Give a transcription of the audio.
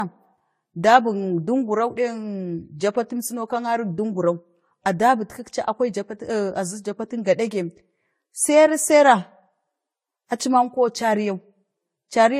nan dabu dabang duguran ɗek, japatin suno kan parin duguran, dabutkikci, azu jappat gaɗa geem sesera, aci manko cariyau, eariyam